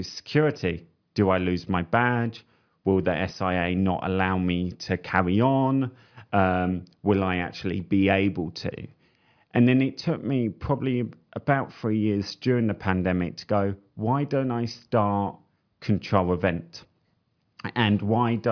security. Do I lose my badge? Will the SIA not allow me to carry on? Um, will I actually be able to? And then it took me probably about three years during the pandemic to go, why don't I start control event? And why